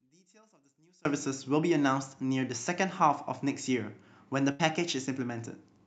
details of the new services will be announced near the second half of next year when the package is implemented